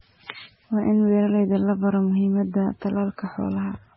Waa in beeralayda la baro muhiimadda tallaalka xoolaha.